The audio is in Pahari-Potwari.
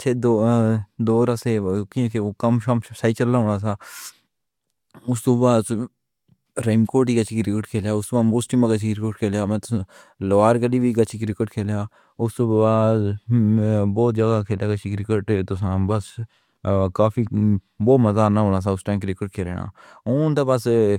چنگے دو دور توں اے کہ کم شام سائیکل رہا سی۔ اُس وقت ریمکوڈی دی کرکٹ کھیڈی اے، اِسے موسٹیم دا شیکر کھلیا اے۔ مت لوہار گلی وچ وی گزری کرکٹ کھیڈی اے، اُس وقت بہت تھاں کھیڈی اے کہ شیرو دا ٹی اے تاں سنبھال کافی اے، بہت مزہ آندا۔ ولاس ٹینک رک گئے نی اُنہاں دے پاس۔